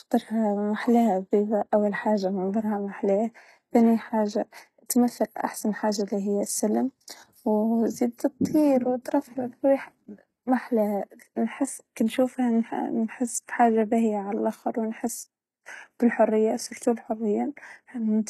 لحالها جصة جصة، النظرة تبع إنجباضه عليها، يوم يمسكها مشان ياكلها، هاي العقاب سبحان اللي خلقه. جصة لحاله في عالم الطيور، جتي وجفتة تحسة ملك واجف